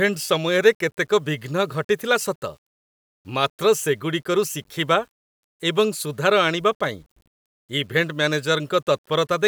event ସମୟରେ କେତେକ ବିଘ୍ନ ଘଟିଥିଲା ସତ, ମାତ୍ର ସେଗୁଡ଼ିକରୁ ଶିଖିବା ଏବଂ ସୁଧାର ଆଣିବା ପାଇଁ ଇଭେଣ୍ଟ ମ୍ୟାନେଜରଙ୍କ ତତ୍ପରତା